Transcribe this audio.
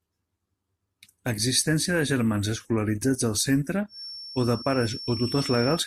Existència de germans escolaritzats al centre o de pares o tutors legals